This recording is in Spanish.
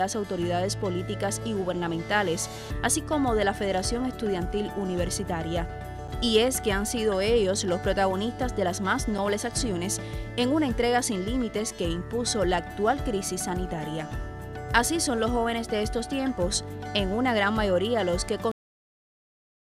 las autoridades políticas y gubernamentales, así como de la Federación Estudiantil Universitaria. Y es que han sido ellos los protagonistas de las más nobles acciones en una entrega sin límites que impuso la actual crisis sanitaria. Así son los jóvenes de estos tiempos, en una gran mayoría los que